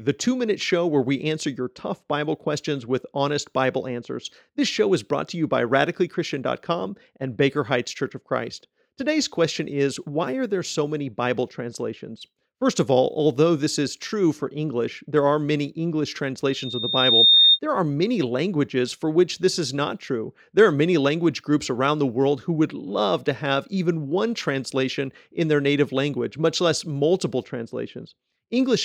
the 2-minute show where we answer your tough Bible questions with honest Bible answers. This show is brought to you by radicallychristian.com and Baker Heights Church of Christ. Today's question is why are there so many Bible translations? First of all, although this is true for English, there are many English translations of the Bible. There are many languages for which this is not true. There are many language groups around the world who would love to have even one translation in their native language, much less multiple translations. English